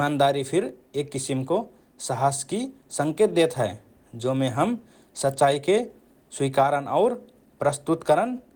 इमानदारी फिर एक किसिमको साहसकि संकेत देत हए, जोमे हम सच्चाईके स्वीकारन और प्रस्तुत करन